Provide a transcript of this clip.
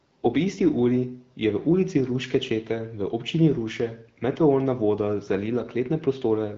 Ob isti uri je v Ulici Ruške čete v občini Ruše meteorna voda zalila kletne prostore